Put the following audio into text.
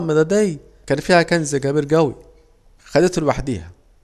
دي كان فيها كنز كبير جوي، خدته لوحديها